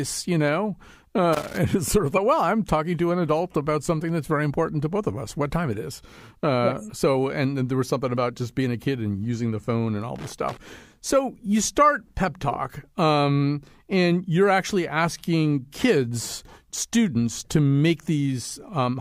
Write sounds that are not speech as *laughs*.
you know, uh, *laughs* and sort of thought, well, I'm talking to an adult about something that's very important to both of us, what time it is. Uh, yes. So, and, then there was something about just being a kid and using the phone and all this stuff. So you start Peptoc, um, and you're actually asking kids students to make these um,